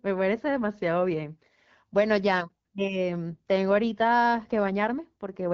me parece demasiado bien. Bueno, ya, em, tengo ahorita que bañarme porque